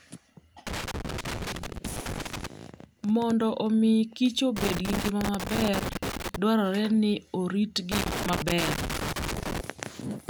Mondo omi kichobed gi ngima maber, dwarore ni oritgi maber.